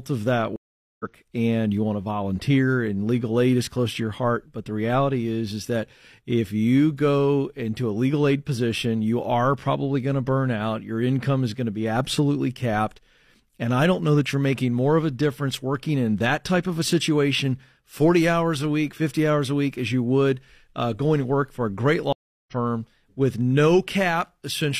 of that work, and you want to volunteer. And legal aid is close to your heart. But the reality is, is that if you go into a legal aid position, you are probably going to burn out. Your income is going to be absolutely capped. And I don't know that you're making more of a difference working in that type of a situation 40 hours a week, 50 hours a week, as you would uh, going to work for a great law firm with no cap essentially